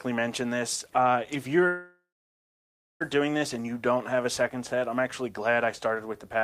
mention this. Uh, if you're doing this and you don't have a second set, I'm actually glad I started with the